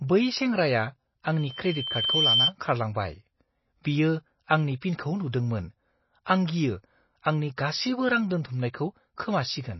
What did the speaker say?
बै सेंग्राया आंनि क्रेडिट कार्डखौ लाना खारलांबाय। बियो आंनि पिनखौ नुदोंमोन। आं गियो आंनि गासिबो रां दोनथुमनायखौ खोमासिगोन।